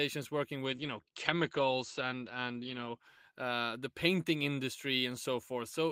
working with you know chemicals and and you know. Uh, the painting industry and so forth. So